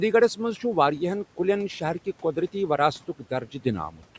گَڑھس منٛز چُھ واریاہن کُلیٚن شہر کہِ قۄدرٔتی وَراثتُک درجہٕ دِنہٕ آمُت۔